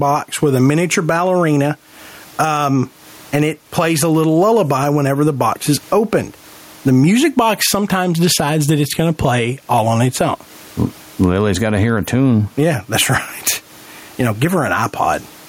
box with a miniature ballerina, um, and it plays a little lullaby whenever the box is opened. The music box sometimes decides that it's going to play all on its own. Lily's got to hear a tune. Yeah, that's right. You know, give her an iPod.